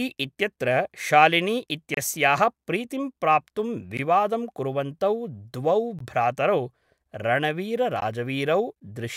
इत्यत्र शालिनी इत्यस्याः प्रीतिं प्राप्तुं विवादं कुर्वन्तौ द्वौ भ्रातरौ रणवीरराजवीरौ